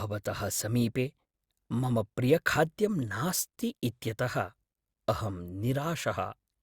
भवतः समीपे मम प्रियखाद्यं नास्ति इत्यतः अहं निराशः